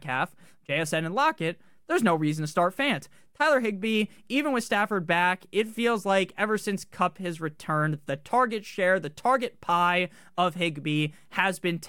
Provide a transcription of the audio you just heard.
Metcalf, JSN, and Lockett, there's no reason to start Fant. Tyler Higbee, even with Stafford back, it feels like ever since Kupp has returned, the target share, the target pie of Higbee has been